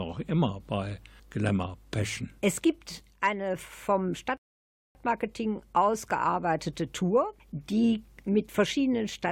noch immer bei Glamour Passion? Es gibt eine vom Stadtmarketing ausgearbeitete Tour, die mit verschiedenen